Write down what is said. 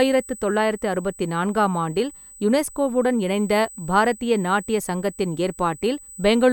ஆயிரத்து தொள்ளாயிரத்தி அறுபத்தி நான்காம் ஆண்டில் யுனெஸ்கோவுடன் இணைந்த பாரதிய நாட்டிய சங்கத்தின் ஏற்பாட்டில்